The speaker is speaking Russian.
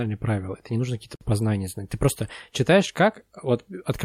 правила. Это не нужно какие-то познания знать. Ты просто читаешь, как, вот